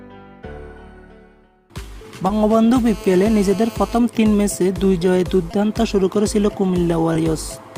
বঙ্গবন্ধু বিপিএলে নিজেদের প্রথম তিন ম্যাচে দুই জয়ে দুর্দান্ত শুরু করেছিল কুমিল্লা ওয়ারিয়র্স